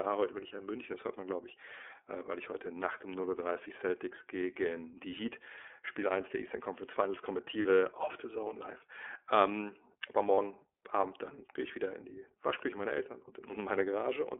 da, heute bin ich ja in München, das hört man, glaube ich, äh, weil ich heute Nacht um 0.30 Uhr Celtics gegen die Heat, Spiel 1 der Eastern Conference Finals, kommentiere auf The Zone live. Ähm, aber morgen Abend dann gehe ich wieder in die Waschküche meiner Eltern und in meine Garage und